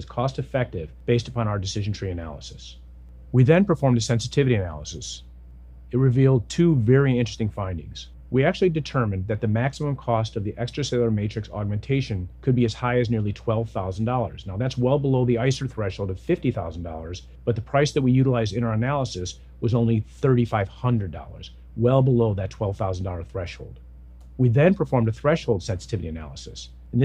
is cost effective based upon our decision tree analysis. We then performed a sensitivity analysis. It revealed two very interesting findings we actually determined that the maximum cost of the extracellular matrix augmentation could be as high as nearly $12,000. Now, that's well below the ICER threshold of $50,000, but the price that we utilized in our analysis was only $3,500, well below that $12,000 threshold. We then performed a threshold sensitivity analysis, and